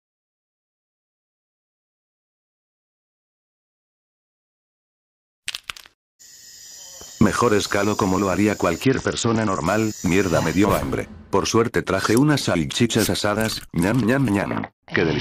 Mejor escalo como lo haría cualquier persona normal, mierda me dio hambre. Por suerte traje unas salchichas asadas, ñam ñam ñam. Qué